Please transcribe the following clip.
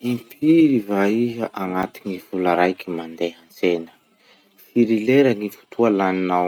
Impiry va iha agnatin'ny vola raiky mandeha antsena? Firy lera gny fotoa laninao